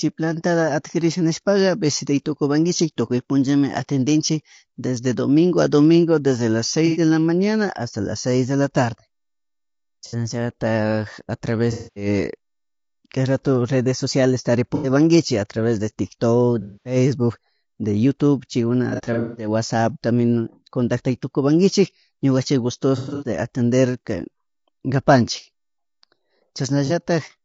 planta adquirishpa nishaka visitaytukupankichik tukuy punchami atendichi desde domingo a domingo desde las seis de la mañana hasta seis de la tarde chashnallatak a traves de kay rato redes sociales taripudipankichik a traves de tik tok facebook de you tube o a travez de watsap tambien ña contatactay pudipankichik ñukanchik gustosis de atender kapanchik chashanllatak